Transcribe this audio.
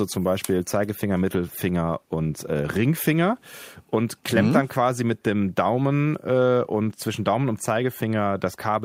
zum Beispiel Zeigefinger, Mittelfinger und äh, Ringfinger und klemmt mhm. dann quasi mit dem Daumen äh, und zwischen Daumen und Zeigefinger das